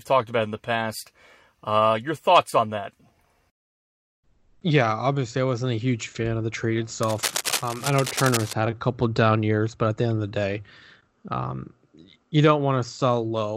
talked about in the past. your thoughts on that? Yeah, obviously, I wasn't a huge fan of the trade itself. Um, I know Turner's had a couple down years, but at the end of the day, um, you don't want to sell low